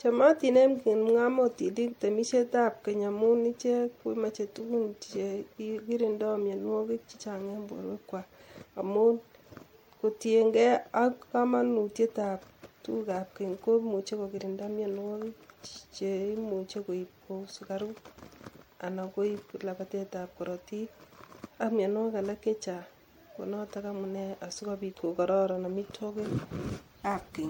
Chamotin eng kipng'omoinik temisietab keny amun ichek komeche tukun che kirindo mionwokik che chang eng borwekwak amun itienge ak kamanutietab tugukab keny komuchi kokirinda mionwokik che imuche koib kou sukaruk anan koib labatetab korotik ak mionwokik alak che chang ko notok amune asikobit ko kororon amitwogikab keny